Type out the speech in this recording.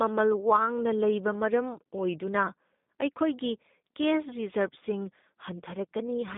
ꯃꯃꯜ ꯋꯥꯡꯅ ꯂꯩꯕ ꯃꯔꯝ ꯑꯣꯏꯗꯨꯅ ꯑꯩꯈꯣꯏꯒꯤ ꯀꯦꯁ ꯔꯤꯖꯔꯕꯁꯤꯡ ꯍꯟꯊꯔꯛꯀꯅꯤ